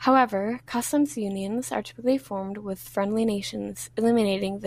However, customs unions are typically formed with friendly nations, eliminating the